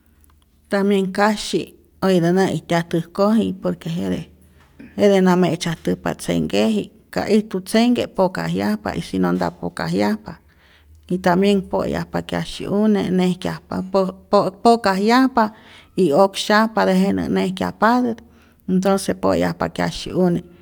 Tambien kasyi' oyetä nä'ijtyaj täjkoji por que jete jete na me'tzyajtäjpa tzenkeji'k, ka ijtu tzenhke pokajyajpa y si no nta pokajyajpa y tambien po'yajpa kyasyi'une, nejkyajpa po' pokajyajpa y oksyajpa tejenä nejkyajpatät, entonce po'yajpa kyasyi'une',